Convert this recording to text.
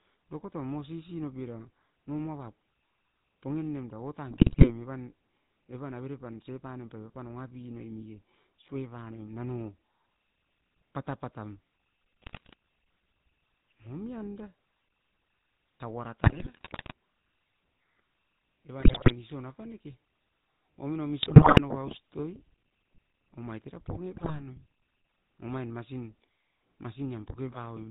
Tauara tam era, ision apaneke, ominom iision nanoa, omain era ponge